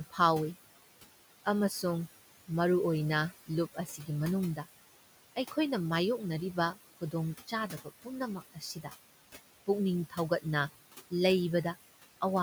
ꯐꯥꯎꯏ ꯑꯃꯁꯨꯡ ꯃꯔꯨꯑꯣꯏꯅ ꯂꯨꯞ ꯑꯁꯤꯒꯤ ꯃꯅꯨꯡꯗ ꯑꯩꯈꯣꯏꯅ ꯃꯥꯌꯣꯛꯅꯔꯤꯕ ꯈꯨꯗꯣꯡꯆꯥꯗꯕ ꯄꯨꯝꯅꯃꯛ ꯑꯁꯤꯗ ꯄꯨꯛꯅꯤꯡ ꯊꯧꯒꯠꯅ ꯂꯩꯕꯗ